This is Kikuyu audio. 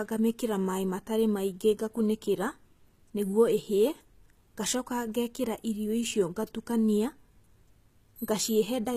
ngemĩkĩra maaĩ matarĩ maingĩ ngakunĩkĩra, nĩguo ĩhĩe, ngacoka ngekĩra irio icio ngatukania, ngaciĩhe